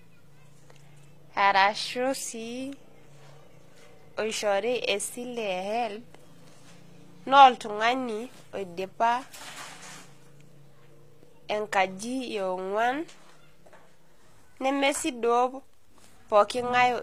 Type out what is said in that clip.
arashu si esile e Helb, noltung'ani oidipa enkaji e ong'uan, nemesi duo pooking'ae